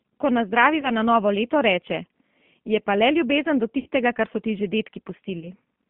Ko nazdraviva na novo leto, reče: 'Je pa le ljubezen do tistega, kar so ti že dedki pustili.